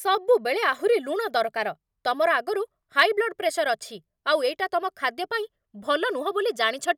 ସବୁବେଳେ ଆହୁରି ଲୁଣ ଦରକାର! ତମର ଆଗରୁ ହାଇ ବ୍ଲଡ୍ ପ୍ରେସର ଅଛି, ଆଉ ଏଇଟା ତମ ଖାଦ୍ୟ ପାଇଁ ଭଲ ନୁହଁ ବୋଲି ଜାଣିଛ